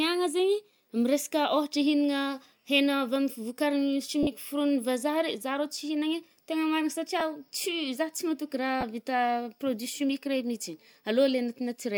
zaigny amin'ny resaka ôhatry hihinagna hegna avy amy fivokaragny chimique forognin’ny vazah re, zah rô tsy hihinagny eh, tegna mariny satriào tsy zah tsy matoky raha vita produit chimique regny mitsy, alô le nat-naturel